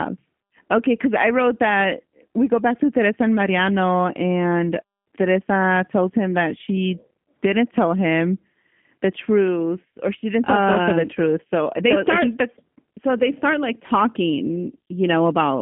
Okay, because I wrote that we go back to Teresa and Mariano, and Teresa tells him that she didn't tell him the truth, or she didn't tell um, the truth. So they the, start. The, so they start like talking, you know, about